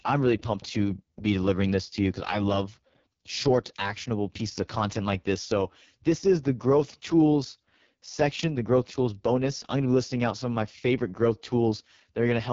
I'm really pumped to be delivering this to you because I love short, actionable pieces of content like this. So, this is the growth tools section, the growth tools bonus. I'm going to be listing out some of my favorite growth tools that are going to